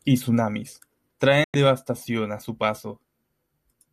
y tsunamis traen devastación a su paso.